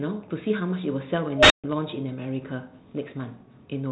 know to see how much it will sell when launched in America next month in